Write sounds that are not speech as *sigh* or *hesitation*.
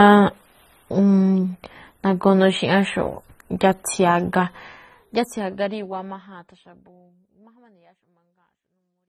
*hesitation* nagoo nu̱xíꞌñáxo̱ꞌ yatsi̱i̱ a̱ga, *noise* yatsi̱i̱ a̱ga i̱wa̱á májáan ithan xa̱bo̱, májań máꞌ i̱ya̱á mangaa̱nxo̱ꞌ. N *hesitation* uu